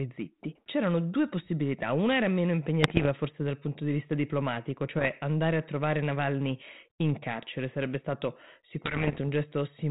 zitti. C'erano due possibilità, una era meno impegnativa forse dal punto di vista di diplomatico, cioè andare a trovare Navalny in carcere sarebbe stato sicuramente un gesto